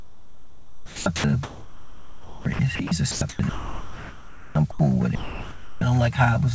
accept the. He's raised. He's accepting it. I'm cool with it. I don't like how it was